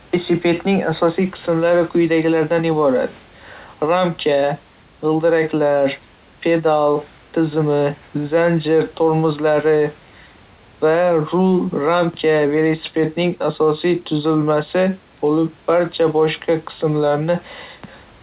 Velosipedning asosiy qismlari quyidagilardan iborat. Ramka, g'ildiraklar, pedal tizimi, zanjir, tormozlar va rul. Ramka velosipedning asosiy tuzilmasi bo'lib, barcha boshqa qismlarni